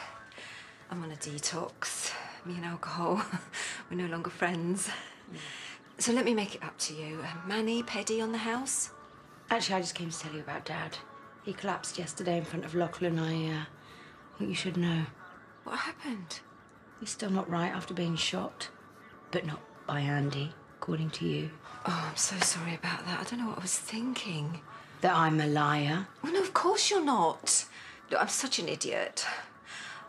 I'm on a detox. Me and alcohol. We're no longer friends. Mm. So let me make it up to you. Uh, mani, pedi on the house? Actually, I just came to tell you about Dad. He collapsed yesterday in front of Lachlan. I uh, think you should know. What happened? He's still not right after being shot, but not by Andy, according to you. Oh, I'm so sorry about that. I don't know what I was thinking. That I'm a liar? Well, no, of course you're not. Look, I'm such an idiot.